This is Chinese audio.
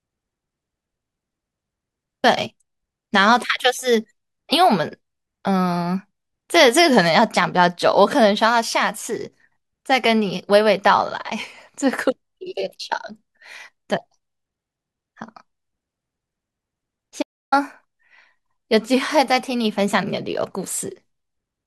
对。然后他就是因为我们，嗯、这个这个可能要讲比较久，我可能需要下次再跟你娓娓道来，这个故事有点长。对。希望有机会再听你分享你的旅游故事。